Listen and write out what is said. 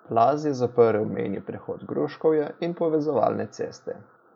Plaz je zaprl mejni prehod Gruškovje in povezovalne ceste.